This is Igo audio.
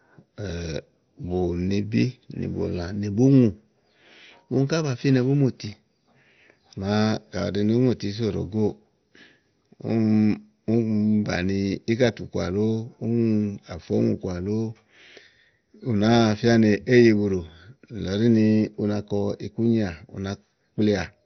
bùnibì nì bùlà nì bùŋù, búni ká ba fínɛ úŋòti màa ka ù ɖi ni úŋòti ìí so ɖòo góò úni úni bàni íkàtù kɔà lóó úni àfɛ ɔ̀ŋù kɔà lóó, ù nàáa fía ni éyi bu ɖò, nìlɔ ɖí ni u na kɔ ikúnyià, u nakpliàli